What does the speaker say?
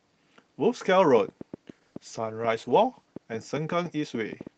Wolskel Road Sunrise Walk and Sengkang East Way